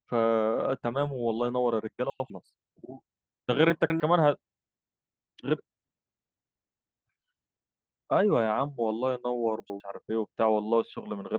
فتمام والله ينور الرجاله وخلاص ده غير ان انت كمان ه... غير ايوه يا عم والله ينور ومش عارف ايه وبتاع والله الشغل من غيرك